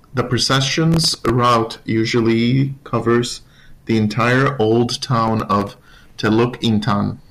The procession's route usually covers the entire old town of Teluk Intan.